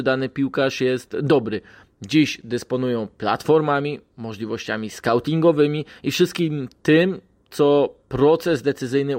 dany piłkarz jest dobry. Dziś dysponują platformami, możliwościami scoutingowymi i wszystkim tym, co proces decyzyjny